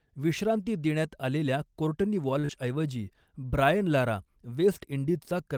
विश्रांती देण्यात आलेल्या कोर्टनी वॉल्शऐवजी ब्रायन लारा वेस्ट इंडीजचा